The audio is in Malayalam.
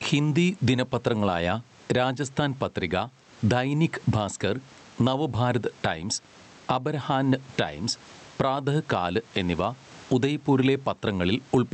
ഹിന്ദി ദിനപത്രങ്ങളായ രാജസ്ഥാൻ പത്രിക, ദൈനിക് ഭാസ്കർ, നവഭാരത് ടൈംസ്, അപരാഹ്ന് ടൈംസ്, പ്രാതഹ്കാല് എന്നിവ ഉദയ്പൂരിലെ പത്രങ്ങളിൽ